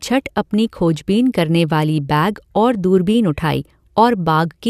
झट अपनी खोजबीन करने वाली बैग और दूरबीन उठाई और बाग की